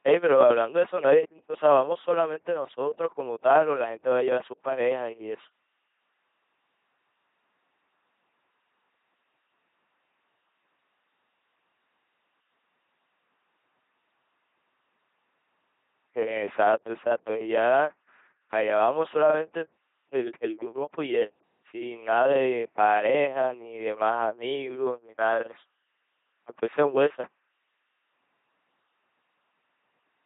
Ey, pero hablando de eso, nadie, o sea, vamos solamente nosotros como tal, o la gente va a llevar sus parejas y eso. Eh, Exacto, exacto. Y ya, allá vamos solamente el, el grupo y ya. Sin nada de pareja, ni de más amigos, ni nada de eso. Después se huesa.